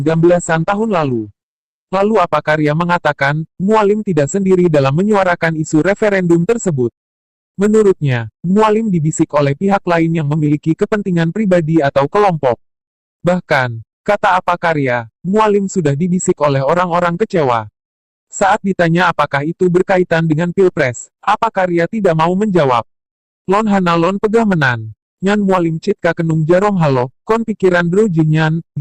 Gamblasan tahun lalu. Lalu apa karya mengatakan, Mualim tidak sendiri dalam menyuarakan isu referendum tersebut. Menurutnya, Mualim dibisik oleh pihak lain yang memiliki kepentingan pribadi atau kelompok. Bahkan, kata apa karya, Mualim sudah dibisik oleh orang-orang kecewa. Saat ditanya apakah itu berkaitan dengan pilpres, apakah Ria tidak mau menjawab? Lon hana lon pegah menan. Nyan mualim citka kenung jarom halo, kon pikiran dro jinyan,